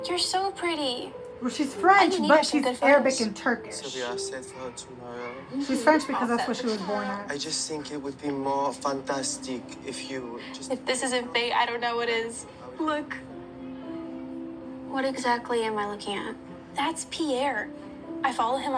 You're so pretty. Well, she's French, but she's Arabic and Turkish. She's French because that's what she was born at. I just think it would be more fantastic if you just... If this isn't fate, I don't know what is. Look. What exactly am I looking at? That's Pierre. I follow him